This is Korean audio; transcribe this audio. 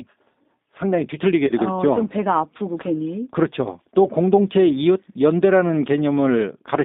상당히 뒤틀리게 되겠죠. 어, 좀 배가 아프고 괜히. 그렇죠. 또 공동체 이웃 연대라는 개념을